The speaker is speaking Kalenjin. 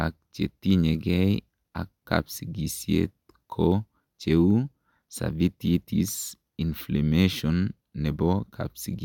alak chetinyegei ak kapsigisiet ko cheu:cervicitis inflammation nebo kapsigisiet